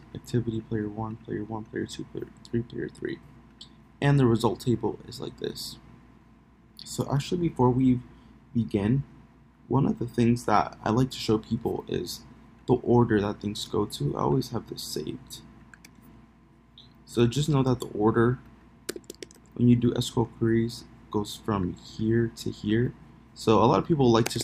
activity, player 1, player 1, player 2, player 3, player 3. And the result table is like this. So actually before we begin, one of the things that I like to show people is the order that things go to. I always have this saved. So just know that the order when you do SQL queries goes from here to here. So a lot of people like to